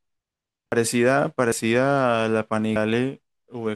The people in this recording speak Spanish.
parecida, parecida a la Panigale